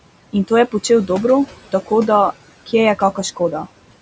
In to je počel dobro, tako, da, kje je kaka škoda?